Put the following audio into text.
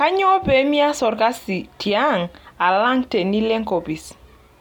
Kinyoo pee mias olkasi tiang' alang' tenilo enkopis?